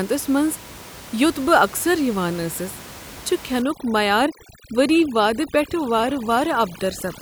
منٛز، یوٚت بہٕ اکثر یوان ٲسٕس، چھ کھینک معیار ؤری وادو پٮ۪ٹھٕہٕ وارٕ وارٕ ابتر